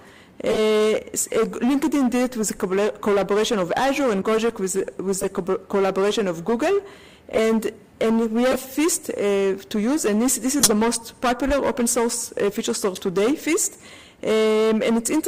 uh, uh, LinkedIn did it with the collaboration of Azure and Gojek with, with the co collaboration of Google. And, and we have Feast uh, to use, and this, this is the most popular open source feature store today, Feast. Um, and it's